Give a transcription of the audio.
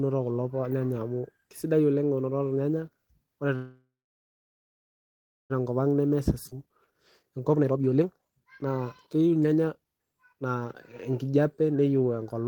eunoto ekulo nyanya amu kisidai oleng ore tenkop ang nemesis enkop Nairobi oleng naa keyieu irnyenya enkijiape neyieu enkolog